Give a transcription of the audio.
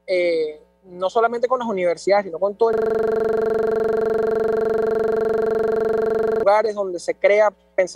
eh, no solamente con las universidades, sino con todo el lugares donde se crea